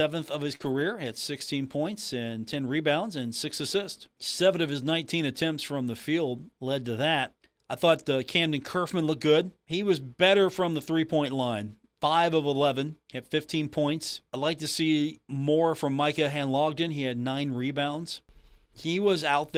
seventh of his career, had 16 points and 10 rebounds and six assists. Seven of his 19 attempts from the field led to that. I thought uh, Kamdyn Curfman looked good. He was better from the three point line. Five of 11, had 15 points. I'd like to see more from Micah Handlogten. He had nine rebounds. He was out